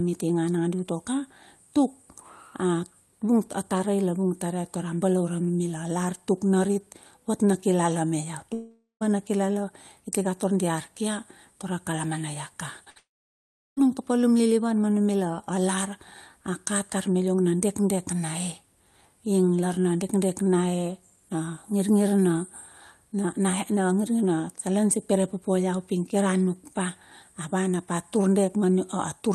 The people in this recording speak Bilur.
meeting anandi tuaka, tuk nuk a tarai la vung ar ia tur a balaure a numila lar tuk narit vat na kilala me iau. na kilala kutika taur dia arkia tar a kalamana ia ka. nung papalum lilivan ma numila a lar, a ka tar me iong na dekdek na e, ing lar na dekdek nae. na ngirngir nae na ngirngir na salens i poropote iau pi kir a nuk pa. A wan hap a turdek na a tur